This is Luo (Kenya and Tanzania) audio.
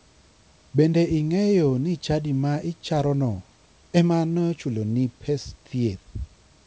Bende ing'eyo ni chadi ma icharono ema ne ochuloni pes thieth?